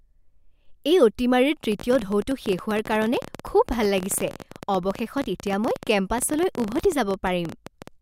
এই অতিমাৰীৰ তৃতীয় ঢৌটো শেষ হোৱাৰ কাৰণে খুব ভাল লাগিছে। অৱশেষত এতিয়া মই কেম্পাছলৈ উভতি যাব পাৰিম।